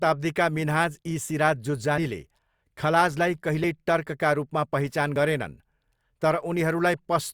शताब्दीका मिन्हाज ई सिराज जुज्जानीले खलाजलाई कहिल्यै टर्कका रूपमा पहिचान गरेनन्, तर उनीहरूलाई